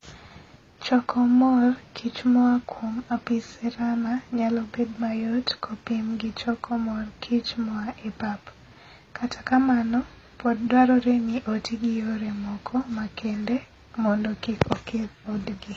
Choko mor kich moa kuom Apis cerana nyalo bedo mayot kopim gi choko mor kich moa e pap, kata kamano, pod dwarore ni oti gi yore moko makende mondo kik oketh odgi.